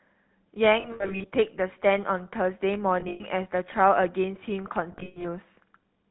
Yang will retake the stand on Thursday morning as the trial against him continues